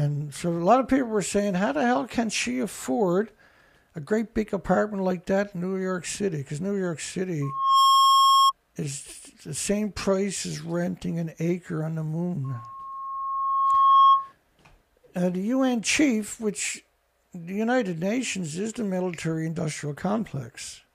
And so a lot of people were saying, how the hell can she afford a great big apartment like that in New York City? Because New York City is the same price as renting an acre on the moon. Uh, the UN chief, which the United Nations is the military industrial complex,